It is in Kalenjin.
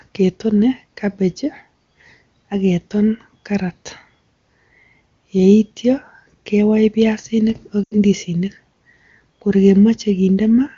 ketone cabbage ak keton carrot. Yeityo kewai biasinik ok indisinik. Kor kemoche kinde maa